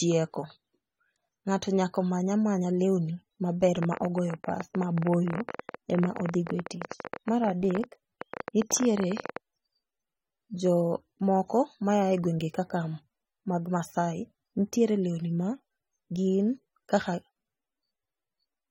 machieko.Ng'ato nyaka manyamanya leuni maber mogoyo pas maboyo emodhi go e tich. Mar adek nitietre jomoko maaye gwenge kaka mag Maasai .Ntiere leuni ma gin kaka